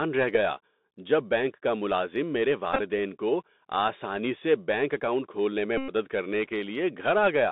رہ گیا جب بینک کا ملازم میرے والدین کو آسانی سے بینک اکاؤنٹ کھولنے میں مدد کرنے کے لیے گھر آ گیا۔